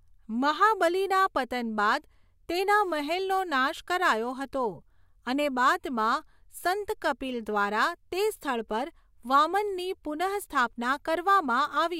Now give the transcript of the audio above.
મહાબલિના પતન બાદ તેના મહેલનો નાશ કરાયો હતો અને બાદમાં સંત કપિલ દ્વારા તે સ્થળ પર વામનની પુનસ્થાપના કરવામાં આવી